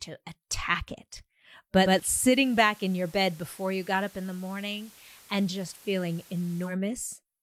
to attack it, but sitting back in your bed before you got up in the morning and just feeling enormous